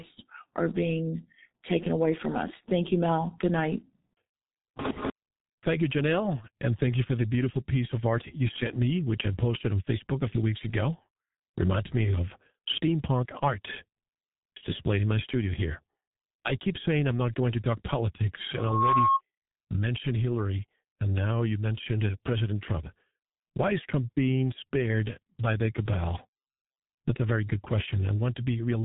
are being taken away from us. Thank you, Mel. Good night. Thank you, Janelle, and thank you for the beautiful piece of art you sent me, which I posted on Facebook a few weeks ago. Reminds me of steampunk art. It's displayed in my studio here. I keep saying I'm not going to talk politics, and already mentioned Hillary, and now you mentioned uh, President Trump. Why is Trump being spared by the cabal? That's a very good question. I want to be